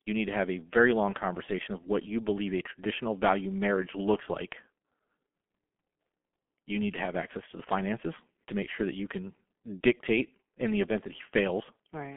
You need to have a very long conversation of what you believe a traditional value marriage looks like. You need to have access to the finances to make sure that you can dictate in the event that he fails. Right